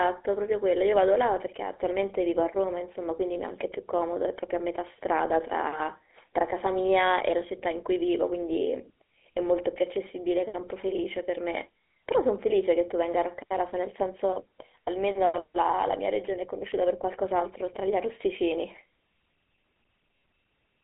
esatto, proprio quella. Io vado là perché attualmente vivo a Roma, insomma, quindi mi è anche più comodo, è proprio a metà strada tra, tra casa mia e la città in cui vivo, quindi è molto più accessibile Campofelice per me. Però sono felice che tu venga a Roccaraso, nel senso, almeno la, la mia regione è conosciuta per qualcos'altro, oltre agli arrosticini.